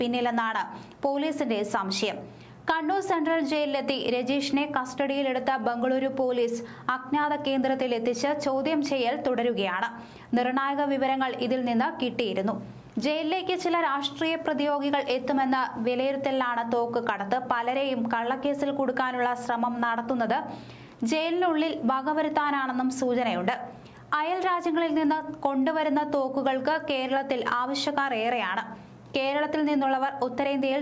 പിന്നിലെന്നാണ് പോലീസിന്റെ സംശയം കണ്ണൂർ സെൻട്രൽ ജയിലിലെത്തി രജീഷിനെ കസ്റ്റഡിയിലെടുത്ത ബംഗളൂരു പോലീസ് അജ്ഞാത കേന്ദ്രത്തിൽ എത്തിച്ച് ചോദ്യം ചെയ്യൽ തുടരുകയാണ് നിർണായക വിവരങ്ങൾ ഇതിൽ നിന്ന് കിട്ടിയിരുന്നു ജയിലിലേക്ക് ചില രാഷ്ട്രീയ പ്രതിയോഗികൾ എത്തുമെന്ന വിലയിരുത്തലിലാണ് തോക്ക് കടത്ത് പലരെയും കള്ളക്കേസിൽ കൊടുക്കാനുള്ള ശ്രമം നടത്തുന്നത് ജയിലിനുള്ളിൽ വകവരുത്താനാണെന്നും സൂചനയുണ്ട് അയൽ രാജ്യങ്ങളിൽ നിന്ന് കൊണ്ടുവരുന്ന തോക്കുകൾക്ക് കേരളത്തിൽ ആവശ്യക്കാർ ഏറെയാണ് കേരളത്തിൽ നിന്നുള്ളവർ ഉത്തരേന്ത്യയിൽ